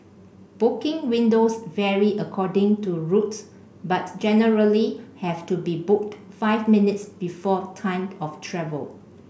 booking windows vary according to route but generally have to be booked five minutes before time of travel